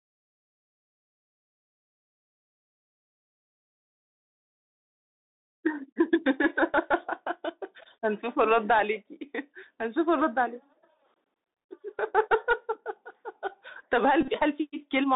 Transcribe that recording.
هنشوف الرد عليكي هنشوف الرد عليكي طب هل في هل في سكيل